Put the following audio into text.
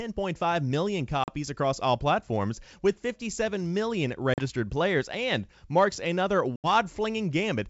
10.5 million copies across all platforms with 57 million registered players and marks another wad-flinging gambit